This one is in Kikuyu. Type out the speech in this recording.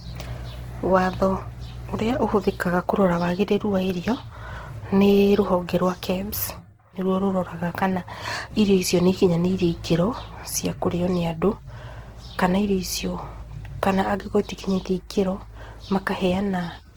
Watho ũrĩa ũhũthĩkaga kũrora wagĩrĩru wa irio nĩ rũhonge rwa KEBS, nĩ ruo rũroraga kana irio icio nĩ ikinyanĩirie ikĩro cia kũrĩo nĩ andũ; kana irio icio, kana angĩkorwo itikinyĩtie ikĩro, makaheana